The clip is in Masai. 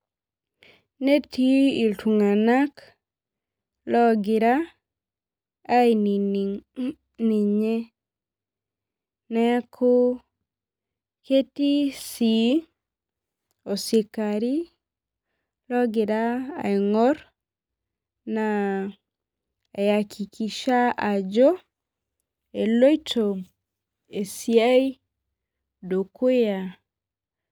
netii iltung'anak logira ainining ninye neeku ketii sii osikari logira aing'orr naa ayakikisha ajo eloito esiai dukuya